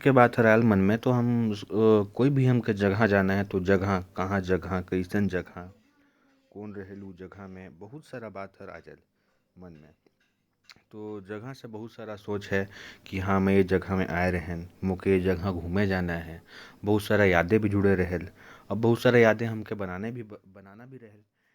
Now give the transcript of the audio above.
की बात आए तो, मन में बहुत सारी बातें आती हैं। जैसे,"ये जगह जाऊँगा।" जगह जाने से बहुत सारी यादें बनती हैं, और याद भी आती हैं कि "ये जगह तो गए थे।" जैसे, मुझे याद है कि हम सब दोस्त तालाब के किनारे गए थे, और एक दोस्त डूबते-डूबते बचा था।